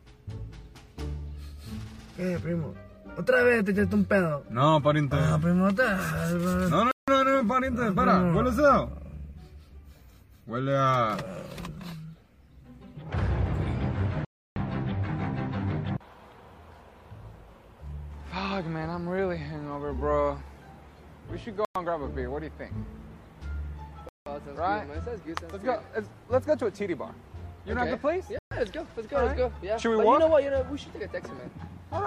¿Qué, primo? Otra vez te echaste un pedo. No, pariente. Ah, primo, te... No, no, no, no, pariente, ah, para. No. Huele eso. Huele a. Fuck, man, I'm really hungover, bro. We should go and grab a beer. What do you think? Oh, right? Good, good, let's good. go. Let's, let's, go to a titty bar. You okay. know the place? Yeah, let's go. Let's go. All let's go. Yeah. Should we but walk? You know what? You know, we should take a taxi, man. All